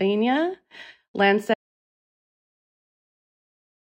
Pennsylvania, Lancette